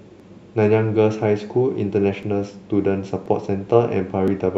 Nanyang Girls' High School International Students Support Centre and Pari Dedap